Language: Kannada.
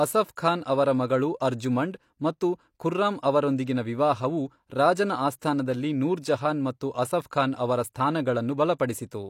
ಅಸಫ್ ಖಾನ್ ಅವರ ಮಗಳು ಅರ್ಜುಮಂಡ್ ಮತ್ತು ಖುರ್ರಾಮ್ ಅವರೊಂದಿಗಿನ ವಿವಾಹವು ರಾಜನ ಆಸ್ಥಾನದಲ್ಲಿ ನೂರ್ ಜಹಾನ್ ಮತ್ತು ಅಸಫ್ ಖಾನ್ ಅವರ ಸ್ಥಾನಗಳನ್ನು ಬಲಪಡಿಸಿತು.